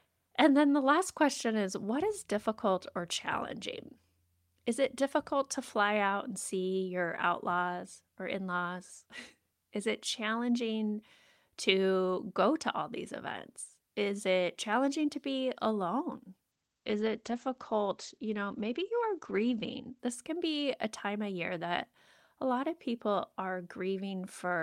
And then the last question is what is difficult or challenging? Is it difficult to fly out and see your outlaws or in laws? is it challenging to go to all these events? Is it challenging to be alone? Is it difficult? You know, maybe you are grieving. This can be a time of year that a lot of people are grieving for